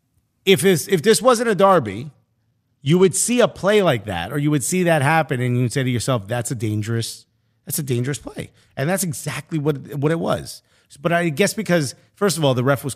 if this if this wasn't a derby, you would see a play like that, or you would see that happen, and you'd say to yourself, "That's a dangerous, that's a dangerous play," and that's exactly what what it was. But I guess because first of all, the ref was